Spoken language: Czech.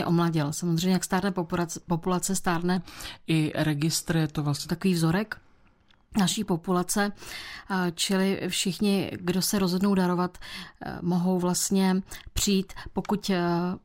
omladil. Samozřejmě, jak stárne populace, stárne i registr, je to vlastně takový vzorek, naší populace, čili všichni, kdo se rozhodnou darovat, mohou vlastně přijít, pokud